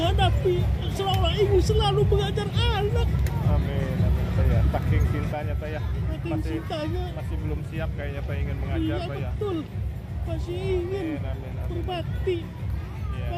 menghadapi seolah ingin selalu mengajar anak Pak ya. masih masih belum siap kayaknya pak ingin iya, mengajar iya, ya betul masih ingin amin, amin, amin. berbakti yeah.